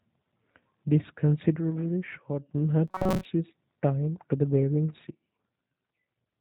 This considerably shortened her transit time to the Bering Sea.